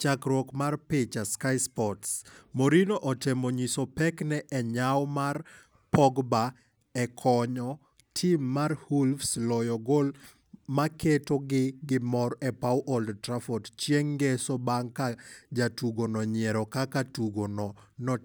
Chakruok mar picha, Sky sports. Mourinho otemo nyiso pekne e nyawo mar Pogba e konyo tim mar Wolves loyo gol maketogi girom epaw Old Trafford chieng' ngeso bang' ka jatugono nyiero kak tugo no